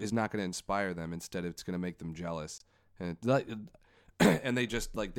is not going to inspire them. Instead, it's going to make them jealous, and it, and they just like they